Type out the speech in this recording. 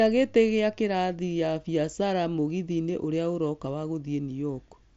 gĩtĩ ya kĩrathi ya biacara mũgithi-inĩ ũrĩa ũroka wa gũthiĩ New York